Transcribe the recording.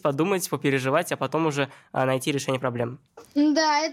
подумать, попереживать, а потом уже э, найти решение проблем. Да, это